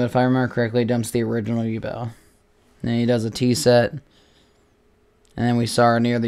but if I remember correctly, dumps the original Yubel. Then he does a T set. And then we saw her near the